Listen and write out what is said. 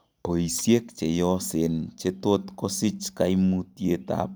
Boisiek cheyoseen kochetot kosich kaimutiet ab